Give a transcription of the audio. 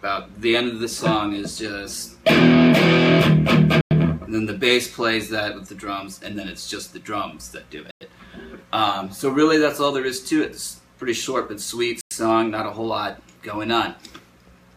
about. The end of the song is just then the bass plays that with the drums, and then it's just the drums that do it. Um, so really, that's all there is to it. It's pretty short but sweet song, not a whole lot going on.